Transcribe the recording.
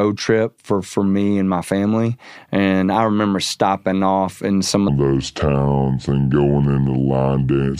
trip for, for me and my family. And I remember stopping off in some of those towns and going into line